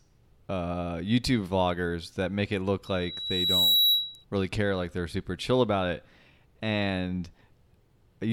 uh, YouTube vloggers that make it look like they don't really care, like they're super chill about it, and you